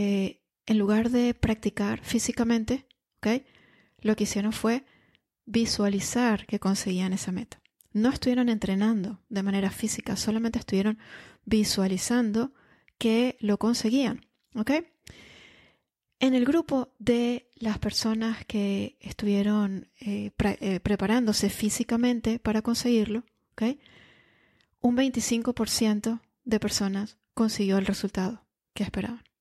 eh, en lugar de practicar físicamente, lo que hicieron fue visualizar que conseguían esa meta. No estuvieron entrenando de manera física, solamente estuvieron visualizando que lo conseguían. En el grupo de las personas que estuvieron eh, eh, preparándose físicamente para conseguirlo, un 25% de personas consiguió el resultado que esperaban.